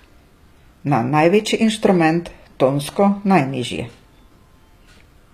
Na največji inštrument, tonsko najnižji.